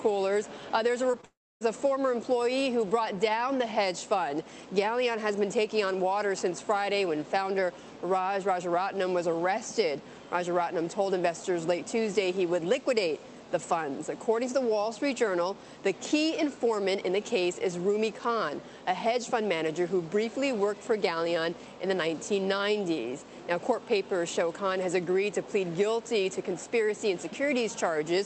coolers. Uh, there's a report a former employee who brought down the hedge fund. Galleon has been taking on water since Friday when founder Raj Rajaratnam was arrested. Rajaratnam told investors late Tuesday he would liquidate the funds. According to the Wall Street Journal, the key informant in the case is Roomy Khan, a hedge fund manager who briefly worked for Galleon in the 1990s. Now, court papers show Khan has agreed to plead guilty to conspiracy and securities charges,